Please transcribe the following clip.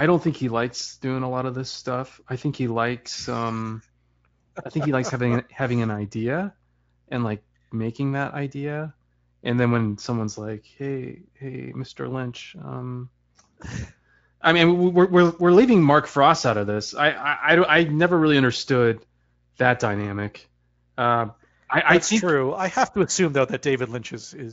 I don't think he likes doing a lot of this stuff. I think he likes, um, I think he likes having having an idea, and like making that idea and then when someone's like, "Hey, hey, Mr. Lynch," um, I mean, we're, we're we're leaving Mark Frost out of this. I I, I, I never really understood that dynamic. Uh, I, That's I think, true. I have to assume though that David Lynch is